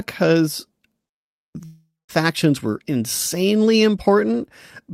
because factions were insanely important,